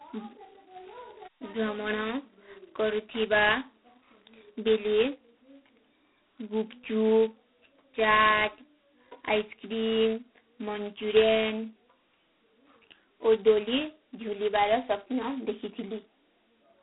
ଭ୍ରାମନା କରୁଠୀବା ବେଲେ ଗୁପଚୂ। ଚାଟ, ଐସ୍କ୍ରୀମ, ମନ୍ଚୁରେନ ଔର ଦୋଲୀ ଜୁଲିବାରା ସପ୍ନା ଦେଖୀ ଥିଲୀ।